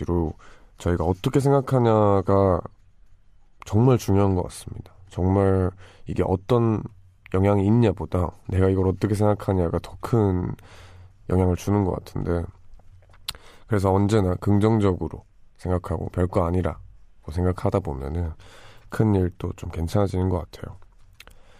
저희가 어떻게 생각하냐가 정말 중요한 것 같습니다. 정말 이게 어떤 영향이 있냐보다 내가 이걸 어떻게 생각하냐가 더 큰 영향을 주는 것 같은데 그래서 언제나 긍정적으로 생각하고 별거 아니라고 생각하다 보면은 큰 일도 좀 괜찮아지는 것 같아요.